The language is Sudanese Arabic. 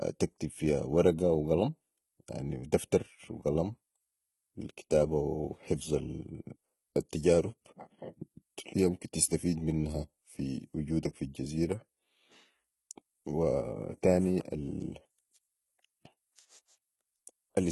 تكتب فيها ورقة وقلم يعني دفتر وقلم للكتابة وحفظ التجارب الهيا ممكن تستفيد منها في وجودك في الجزيرة وتاني